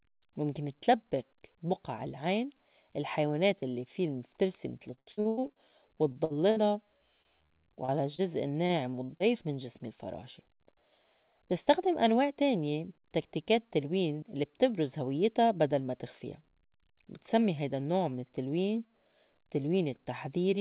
مُمكن تلبّك بُقع العين الحيوانات الّي في المِفترسة متل الطيور وتضلّلا وعلى الجّزء الناعم والضعيف من جسم الفراشة. بتستخدم أنواع تانية تكتيكات تلوين لي بتبرُز هويّتا بدل ما تخفيا بتسمّي هيدا النّوع من التّلوين تلوين التحذيري